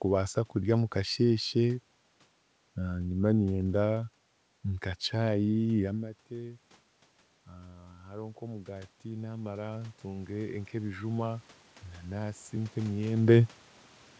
nookubaasa kudya mukasheeshe nimba niinyenda nka chai y’amaate hariho nk’omugaati naamara ntunge nk’ebijuma enanaasi, nk’emiyembe